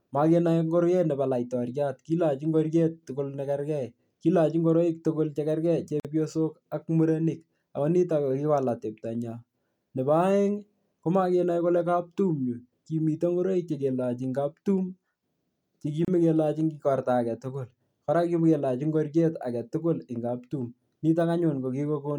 mokenoe ngoriet nebo laitoriat kilochi ngoriet tugul ne kerkei, kilochi ngoroik tugul che kerkei chepyosok ak murenik, ako nitok ko kikowal ateptonyo, nebo aeng ko makenoe kole kaptum yu, kimite ngoroik che kilochi eng kaptum chi kimekelochi eng ikorta ake tugul ara keleochi ngoriet age tugul eng kaptum, nitok anyun ko kikokon